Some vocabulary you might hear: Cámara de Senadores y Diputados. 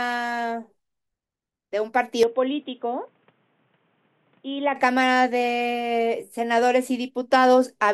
de un partido político y la Cámara de Senadores y Diputados